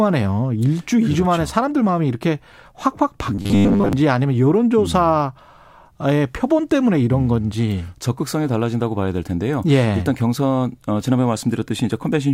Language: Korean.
궁금하네요. 일주, 그렇죠. 이주 만에 사람들 마음이 이렇게 확확 바뀌는 예. 건지 아니면 여론조사 음. 의 표본 때문에 이런 건지 적극성이 달라진다고 봐야 될 텐데요. 예. 일단 경선 어, 지난번에 말씀드렸듯이 이제 컨벤션